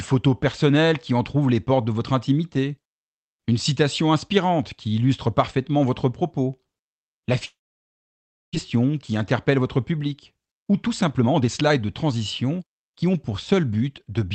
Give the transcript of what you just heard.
photo personnelle qui entr'ouvre les portes de votre intimité, une citation inspirante qui illustre parfaitement votre propos, l'affichage question qui interpelle votre public, ou tout simplement des slides de transition qui ont pour seul but de